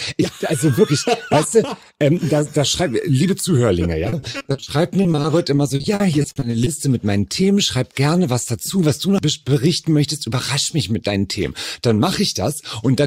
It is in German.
Ich, also wirklich, weißt du, ähm, da, da schreibt, liebe Zuhörlinge, ja, dann schreibt mir Margot immer so, ja, hier ist meine Liste mit meinen Themen, schreib gerne was dazu, was du noch berichten möchtest, überrasch mich mit deinen Themen. Dann mache ich das und dann